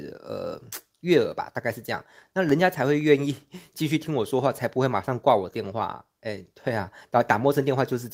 呃。悦耳吧，大概是这样，那人家才会愿意 继续听我说话，才不会马上挂我电话。哎，对啊，打打陌生电话就是这